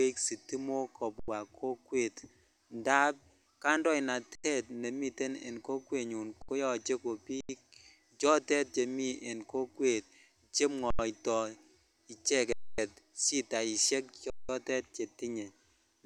sitimok kobwa kokwetindap kandoinatet nemiten kokwenyun koyoche komi chotet chemi en kokwet chemwoitoi shataa chotet chetinye